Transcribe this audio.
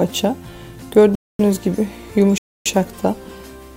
poğaça. Gördüğünüz gibi yumuşak da